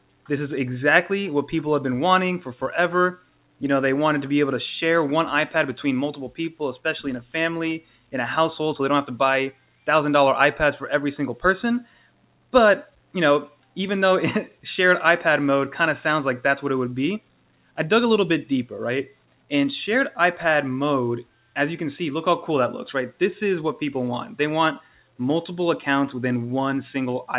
this is exactly what people have been wanting for forever. You know, they wanted to be able to share one iPad between multiple people, especially in a family, in a household, so they don't have to buy $1,000 iPads for every single person. But, you know, even though shared iPad mode kind of sounds like that's what it would be, I dug a little bit deeper, right? And shared iPad mode, as you can see, look how cool that looks, right? This is what people want. They want multiple accounts within one single